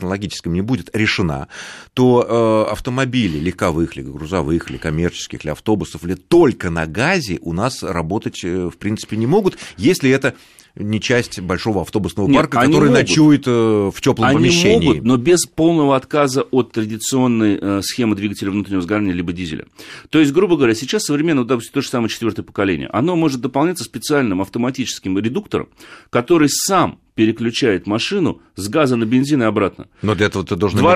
технологическим не будет решена, то э, автомобили легковых ли, грузовых ли, коммерческих ли, автобусов ли, только на газе у нас работать, э, в принципе, не могут, если это не часть большого автобусного Нет, парка, который могут. ночует э, в теплом они помещении. Могут, но без полного отказа от традиционной э, схемы двигателя внутреннего сгорания либо дизеля. То есть, грубо говоря, сейчас современно, допустим, то же самое четвертое поколение, оно может дополняться специальным автоматическим редуктором, который сам переключает машину с газа на бензин и обратно. Но для этого ты должен два